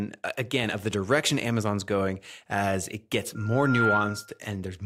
again, of the direction Amazon's going as it gets more nuanced and there's